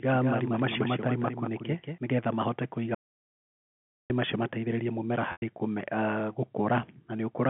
gũtiga marima macio matarĩ makunĩke nĩgetha mahote kũiga macio mateithĩrĩe mũmera harĩ gũkũra, na nĩ ũkũraga